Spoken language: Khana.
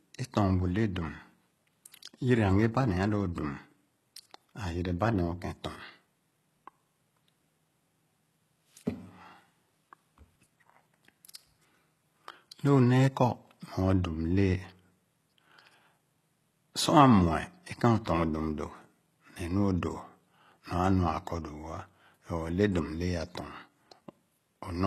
é lɔ̄ɔ̄n bu ledum, yere na ghe ba ne’a alóó dum, ā yerebà ne o’ ketɔn. Lo néé kɔ meh o’ dum lee, sor a’mue é kēn o’ tɔɔn dum dō neh nu o’dōō, nee nua a’kɔ dōō wó’a. So le dum lee a’ lɔ̄ɔn, o’nɔ